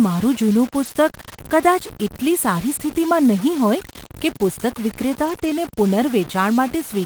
મારું જૂનું પુસ્તક કદાચ એટલી સારી સ્થિતિમાં નહીં હોય કે પુસ્તક વિક્રેતા તેને પુનર્વેચાણ માટે